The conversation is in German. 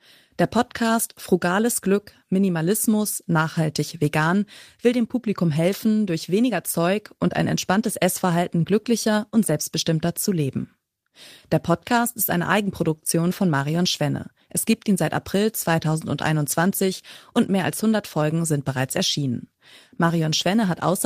Der Podcast Frugales Glück, Minimalismus, nachhaltig vegan will dem Publikum helfen, durch weniger Zeug und ein entspanntes Essverhalten glücklicher und selbstbestimmter zu leben. Der Podcast ist eine Eigenproduktion von Marion Schwenne. Es gibt ihn seit April 2021 und mehr als 100 Folgen sind bereits erschienen. Marion Schwenne hat